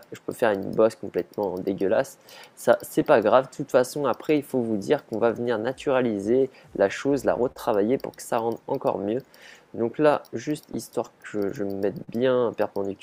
je peux faire une bosse complètement dégueulasse. Ça, c'est pas grave. De toute façon, après, il faut vous dire qu'on va venir naturaliser la chose, la retravailler pour que ça rende encore mieux. Donc là, juste histoire que je me mette bien perpendiculaire,